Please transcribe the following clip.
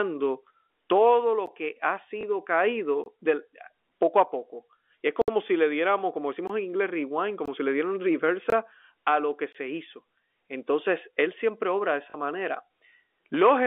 todo lo que ha sido caído poco a poco. es como si le diéramos, como decimos en inglés, rewind, como si le dieran reversa a lo que se hizo. Entonces, él siempre obra de esa manera. Los